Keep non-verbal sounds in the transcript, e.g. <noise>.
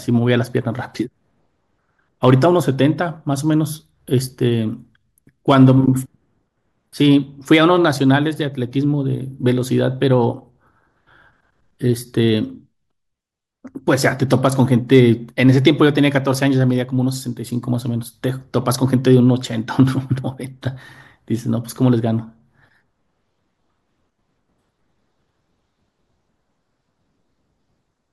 sí movía las piernas <laughs> rápido. Ahorita unos 70 más o menos, este, cuando, m- sí, fui a unos nacionales de atletismo de velocidad, pero este... Pues ya, te topas con gente, en ese tiempo yo tenía 14 años, ya medía como unos 65 más o menos, te topas con gente de un 80, <laughs> un 90, dices, no, pues ¿cómo les gano?